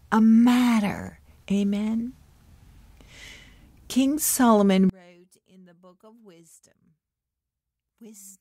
a matter. Amen. King Solomon wrote in the Book of Wisdom